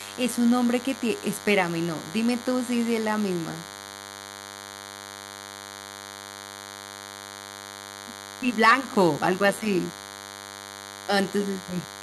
Es un hombre que te. Espérame, no. Dime tú si es la misma. Sí, blanco, algo así. Ah, Entonces, sí,